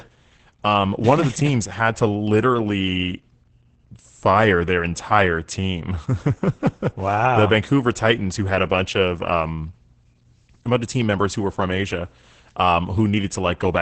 Um, one of the teams had to literally fire their entire team. wow. The Vancouver Titans, who had a bunch of um, a bunch of team members who were from Asia, um, who needed to like go back